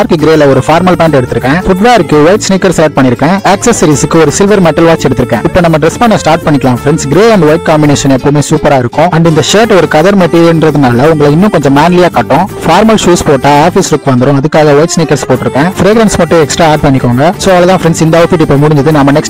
dark கிரேல ஒரு formal pant எடுத்திருக்கேன் ஃபுட்வேருக்கு ஒயிட் ஸ்னீக்கர் செலக்ட் பண்ணிருக்கேன் ஆக்சசரிஸ்க்கு ஒரு சில்வர் மெட்டல் வாட்ச் எடுத்திருக்கேன் இப்போ நம்ம ட்ரெஸ் பண்ண ஸ்டார்ட் பண்ணிக்கலாம் friends grey and white combination எப்பவுமே சூப்பரா இருக்கும் அண்ட் இந்த ஷர்ட் ஒரு கதர் மெட்டீரியல்ன்றதுனால உங்களை இன்னும் கொஞ்சம் மேன்லியா காட்டும் ஃபார்மல் ஷூஸ் போட்டா ஆஃபீஸ் லுக் வந்துடும் அதுக்காக ஒயிட் ஸ்னீக்கர்ஸ் போட்டிருக்கேன் ஃப்ரேக்ரன்ஸ் மட்டும் எக்ஸ்ட்ரா ஆட் பண்ணிக்கோங்க ஸோ அவ்வளோதான் ஃப்ரெண்ட்ஸ் இந்த அவுட்ஃபிட் இப்போ முடிஞ்சது நம்ம நெக்ஸ்ட்